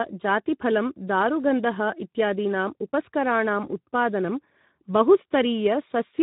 जातिफलं, दारुगन्धः इत्यादीनाम् उपस्कराणाम् उत्पादनं बहुस्तरीयसस्यव्यवस्थायाः